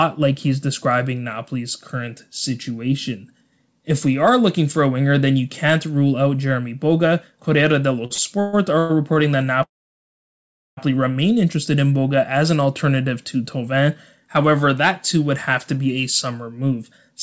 like he's describing Napoli's current situation. If we are looking for a winger, then you can't rule out Jeremy Boga. Corriere dello Sport are reporting that Napoli remain interested in Boga as an alternative to Thauvin. However, that too would have to be a summer move.